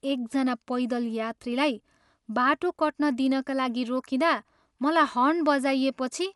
एकजना पैदल यात्रीलाई बाटो कट्न दिनका लागि रोकिँदा मलाई हर्न बजाइएपछि